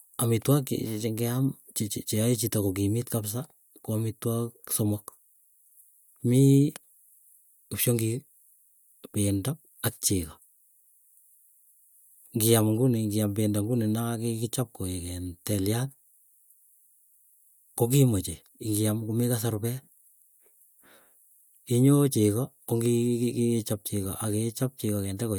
amitwok chengeam cheae chito kokimit kabsa ko amitwok somok. Mii kipsyongik pendo ak chego. Ngiam inginupendo nakikichop keek teliat kokim ochei. Ngiam komekase rupet inyoo chegoo kongii ichop chego akii akechop chego kende kloek